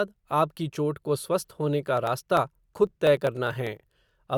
आपकी चोट को स्वस्थ होने का रास्ता, खुद तय करना हैं,